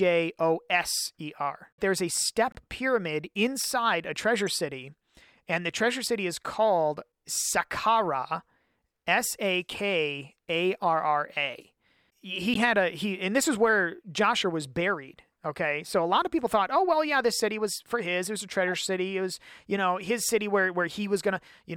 J O S E R. There's a step pyramid inside a treasure city, and the treasure city is called Saqqara, S A K A R R A. He had a he, and this is where Joshua was buried. Okay. So a lot of people thought, oh, well, yeah, this city was for his. It was a treasure city. It was, you know, his city where, where he was going to, you